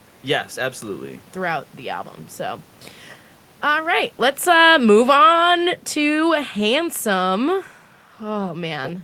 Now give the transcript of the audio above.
Yes, absolutely. Throughout the album. So all right, let's uh move on to handsome. Oh man.